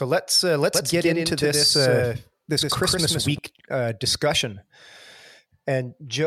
let's let's get into this this Christmas week discussion. And